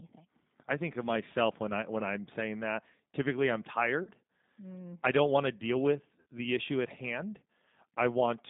anything. I think of myself when I when I'm saying that. Typically, I'm tired. Mm. I don't want to deal with the issue at hand. I want